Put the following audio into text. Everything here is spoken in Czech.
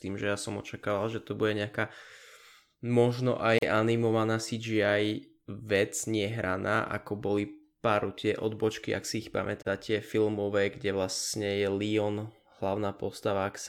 tým, že ja som očakával, že to bude nejaká možno aj animovaná CGI vec nehraná, ako boli pár tie odbočky, ak si ich pamätáte, filmové, kde vlastne je Leon hlavná postava, ak